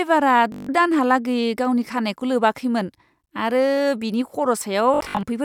ड्राइवारा दानहालागै गावनि खानाइखौ लोबाखैमोन आरो बिनि खर' सायाव थाम्फैफोर